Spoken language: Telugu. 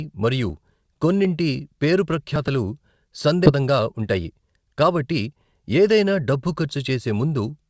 మరియు కొన్నింటి పేరుప్రఖ్యాతులు సందేహాస్పదంగా ఉంటాయి కాబట్టి ఏదైనా డబ్బు ఖర్చు చేసే ముందు